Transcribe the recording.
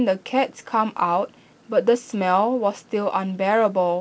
the cats come out but the smell was still unbearable